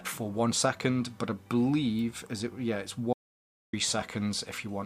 for one second, but I believe, is it, yeah, it's one seconds if you want